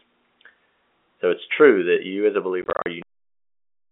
So it's true that you as a believer are united